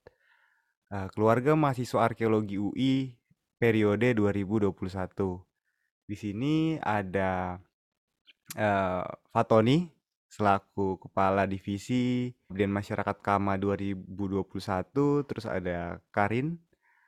Keluarga Mahasiswa Arkeologi UI periode 2021. Di sini ada, Fatoni selaku Kepala Divisi Pengabdian Masyarakat Kama 2021, terus ada Karin,